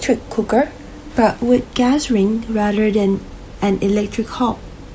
electric cooker, but with gas rings rather than an electric hob